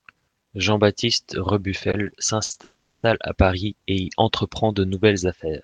Jean-Baptiste Rebuffel s'installe à Paris et y entreprend de nouvelles affaires.